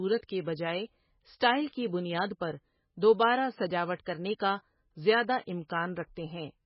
ضرورت کے بجائے سٹائل کی بنیاد پر دوبارہ سجاوٹ کرنے کا زیادہ امکان رکھتے ہیں،